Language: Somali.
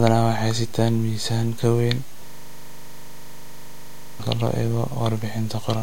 Badana waxay sitaan miisaan ka weyn marka loo eego warbixin qoran.